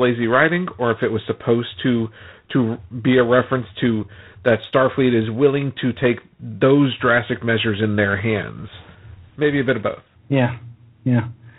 lazy writing or if it was supposed to to be a reference to that Starfleet is willing to take those drastic measures in their hands. Maybe a bit of both. Yeah. Yeah.